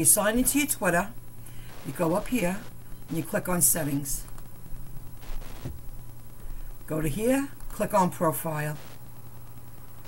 you sign into your Twitter, you go up here, and you click on Settings. Go to here, click on Profile.